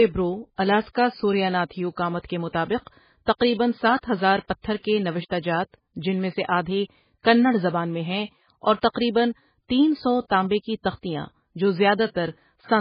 برو، الاسکا Suryanath U Kamath کے مطابق تقریباً ساتھ ہزار پتھر کے نوشتہ جات، جن میں سے آدھے کنڑ زبان میں ہیں، اور تقریباً تین سو تانبے کی تختیاں جو زیادہ تر